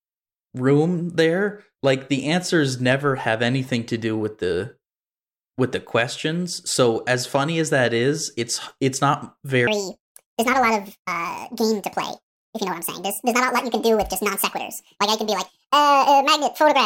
room there like the answers never have anything to do with the with the questions. So as funny as that is, it's it's not very there's not a lot of uh game to play if you know what I'm saying. There's there's not a lot you can do with just non sequiturs. Like I can be like uh, uh magnet photograph,